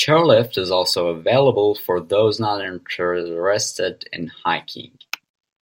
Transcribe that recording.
chairlift is also available for those not interested in hiking.